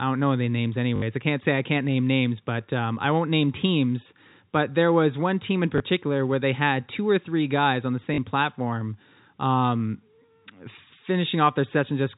I don't know the names anyways. I can't say I can't name names, but um, I won't name teams. But there was one team in particular where they had two or three guys on the same platform, um, finishing off their session just